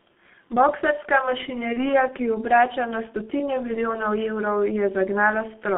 Boksarska mašinerija, ki obrača na stotine milijonov evrov, je zagnala stroj.